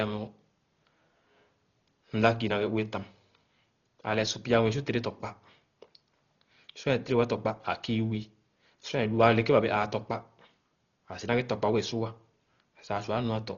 muogo. Mda kii na ghe ue tam, alé su pya nwii su tẽrẽ tɔkpa. Sor e’ tèrè tɔkpa, ã kii wii. Sor é lua alekẽ ba bẽẽ ãã tɔkpa, ã si na ghe tɔkpa wẽẽ su wa sah sah-a sua nua tɔ;